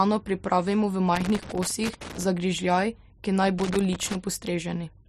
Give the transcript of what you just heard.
hrano pripravimo v majhnih kosih, za grižljaj, ki naj bodo lično postreženi.